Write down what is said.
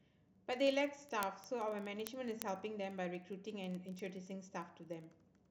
but they lack staff so our management is helping them by recruiting and introducing staff to them